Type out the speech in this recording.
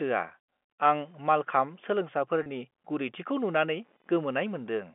आं मालखाम्ब सोलोंसाफोरनि गुरैथिखौ नुनानै गोमोनाय मोन्दों!